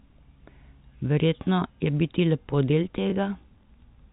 Verjetno je biti lepo del tega?